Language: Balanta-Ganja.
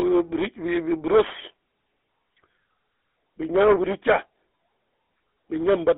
wi biros, biyaa wi birijja, binyaa mbatu